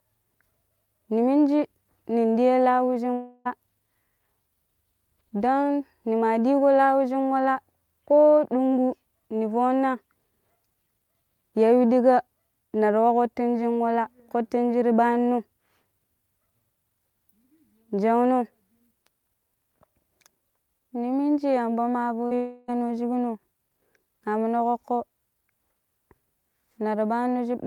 ne miniji nen diya lau shin don nima diiko lau shin walako dingu ne fonna ya ya dika be ra wa kpattin shin wala kpattin shira baanno nshaano ne miniji yamba ma fwiyike no shaƙano na mine kokko nere baano shibba